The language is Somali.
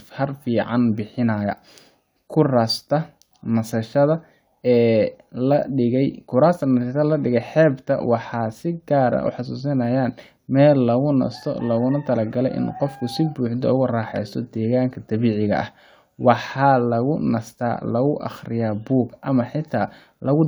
nasashada kurasta, waxaa lagu aqrista bug ama